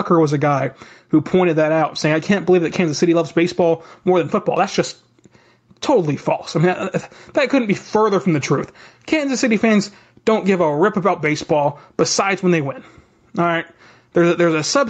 Tucker was a guy who pointed that out, saying, I can't believe that Kansas City loves baseball more than football. That's just totally false. I mean, uh, that couldn't be further from the truth. Kansas City fans don't give a rip about baseball besides when they win. All right? There's a, there's a